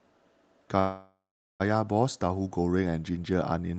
Kaya Balls Tauhu Goreng and Ginger Onions